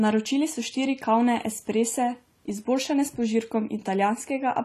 Naročili so štiri kavne esprese, izboljšane s požirkom italijanskega